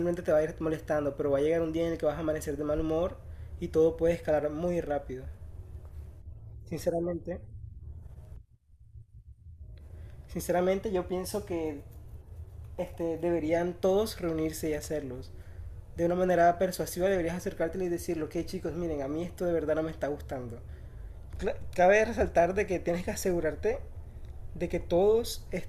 simplemente te va a ir molestando, pero va a llegar un día en el que vas a amanecer de mal humor y todo puede escalar muy rápido. Sinceramente, sinceramente yo pienso que este, deberían todos reunirse y hacerlos. De una manera persuasiva deberías acercártelo y decirlo, que chicos, miren, a mí esto de verdad no me está gustando. Cabe resaltar de que tienes que asegurarte de que todos